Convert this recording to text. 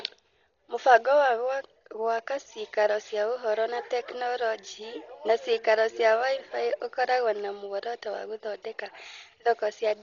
Mũbango wa gwaka ciikaro cia Ũhoro na Teknoroji na ciikaro cia WIFI ũkoragwo na muoroto wa gũthondeka thoko cia